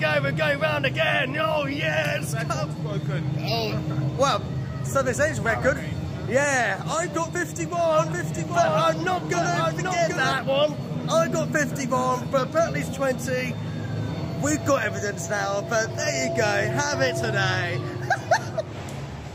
go, we're going round again. Oh, yes. Broken. Oh, well, so this is record. Yeah, I got 51, but I'm not going to forget that one. I got 51, but Bentley's 20. We've got evidence now, but there you go, have it today.